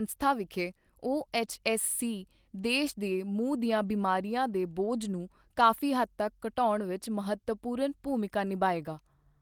ਸੰਸਥਾ ਵਿਖੇ ਓਐਚਐਸਸੀ ਦੇਸ਼ ਦੇ ਮੂੰਹ ਦੀਆਂ ਬਿਮਾਰੀਆਂ ਦੇ ਬੋਝ ਨੂੰ ਕਾਫ਼ੀ ਹੱਦ ਤੱਕ ਘਟਾਉਣ ਵਿੱਚ ਮਹੱਤਵਪੂਰਨ ਭੂਮਿਕਾ ਨਿਭਾਏਗਾ।